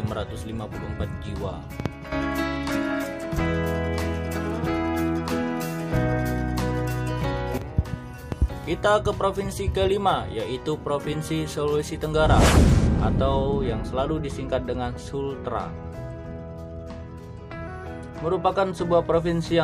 jiwa. Kita ke provinsi kelima, yaitu Provinsi Sulawesi Tenggara, atau yang selalu disingkat dengan Sultra. Merupakan sebuah provinsi yang